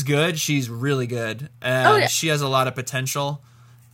good, she's really good. Oh, and oh, yeah. she has a lot of potential.